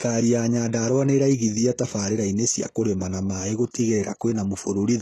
Thirikari ya Nyandarua nĩĩraigithia tabarĩrainĩ cĩa kũrĩma na maĩ, gũtigĩrĩra kwina mũbururizo